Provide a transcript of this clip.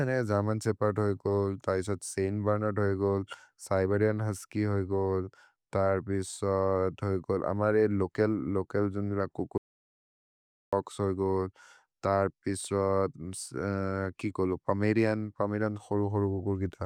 हान् है, German shepherd होइ गोल्, तै सत् सैन्त् बेर्नर्द् होइ गोल्। सैबरिअन् हुस्क्य् होइ गोल्, तर्बिस् होइ गोल्, अमरे लोकल्, लोकल् जुन्जुर कुकुर्, दोग्स् होइ गोल्, तर्बिस् होइ गोल्, कि कोलो, पमेरिअन्, पमेरिअन् खुरु खुरु कुकुर् गित